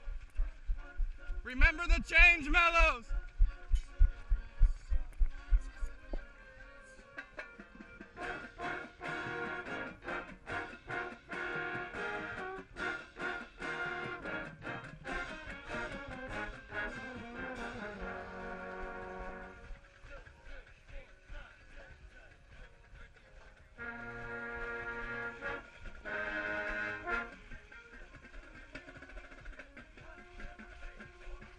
Remember the change, Mellows!